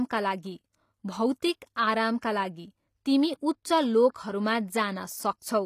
लागि, भैातिक आरामका लागि, तिमी उच्च लोकहरूमा जान सक्छौ ।